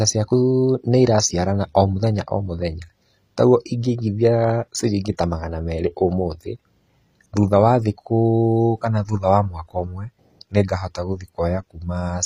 ciaku nĩ ĩraciarana o mũthenya, o mũthenya. Ta rĩu ĩngĩigithia ciringi ta magana merĩ ũmũthĩ thutha wa thikũ kana, thutha wa mwaka ũmwe nĩ ngahota gũthiĩ kuoya kuma